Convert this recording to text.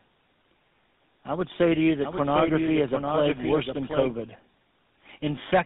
I would say to you that pornography is a plague worse than COVID, infecting